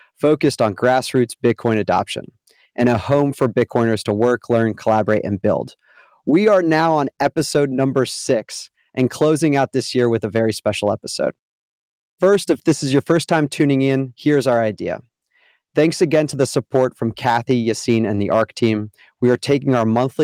focused on grassroots Bitcoin adoption and a home for Bitcoiners to work, learn, collaborate, and build. We are now on episode number six and closing out this year with a very special episode. First, if this is your first time tuning in, here's our idea. Thanks again to the support from Cathie, Yassine, and the ARK team. We are taking our monthly